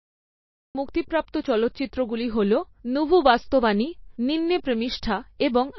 মুক্তিপ্রাপ্ত চলচ্চিত্রগুলি হল নুভু বাস্তবাণী, নিন্নে প্রেমিষ্ঠা এবং